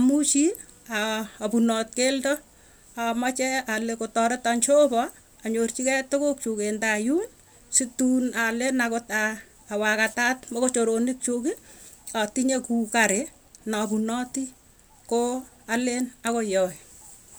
tomuchi apunot keldo. Amache ale kotoreton jehova, anyorchigei tukukchuk en tai yun, situun alen akot aa awagatat mokochoronikii atinye kuu kari napunotii koo alen akoi yoe.